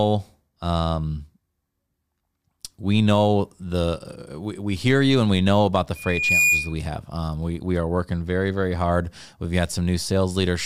um, we know the we, we hear you and we know about the freight challenges that we have um, we, we are working very very hard we've got some new sales leadership